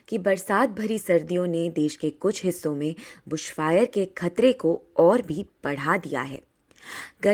कि बरसात भरी सर्दियों ने देश के कुछ हिस्सों में बुशफायर के खतरे को और भी बढ़ा दिया है